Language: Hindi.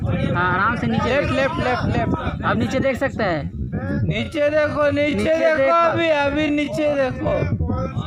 आराम से नीचे लेफ्ट लेफ्ट लेफ्ट लेफ्ट आप नीचे देख सकते हैं नीचे देखो नीचे देखो अभी अभी नीचे देखो